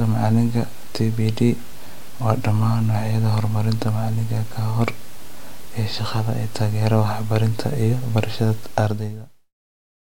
macalinka (TPD) waa dhamaan noocyada horumarinta macalinka ka hor iyo shaqada ee taageera waxbarida iyo barashada ardayga,